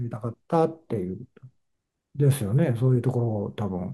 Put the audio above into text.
りたかったっていう、ですよね。そういうところを多分、